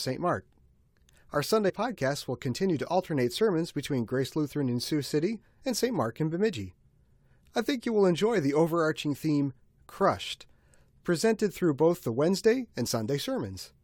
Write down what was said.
St. Mark. Our Sunday podcast will continue to alternate sermons between Grace Lutheran in Sioux City and St. Mark in Bemidji. I think you will enjoy the overarching theme, Crushed, presented through both the Wednesday and Sunday sermons.